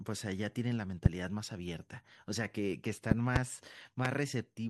pues allá tienen la mentalidad más abierta. O sea, que, que están más, más receptivos